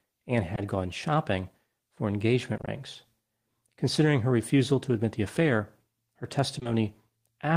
and had gone shopping for engagement rings. Considering her refusal to admit the affair, her testimony